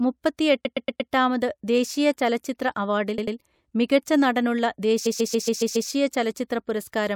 മുപ്പത്തിഎട്ടാമത് ദേശീയ ചലച്ചിത്ര അവാർഡിൽ മികച്ച നടനുള്ള ദേശീയ ചലച്ചിത്ര പുരസ്കാരം